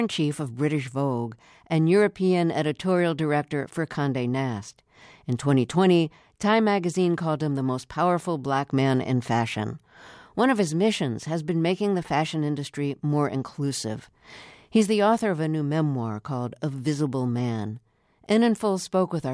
in chief of British Vogue and European editorial director for Conde Nast. In 2020, Time magazine called him the most powerful black man in fashion. One of his missions has been making the fashion industry more inclusive. He's the author of a new memoir called A Visible Man. Enninful spoke with our